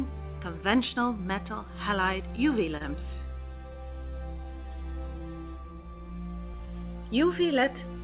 conventional metal halide UV lamps. UV LED